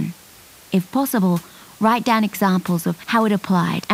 If possible, write down examples of how it applied and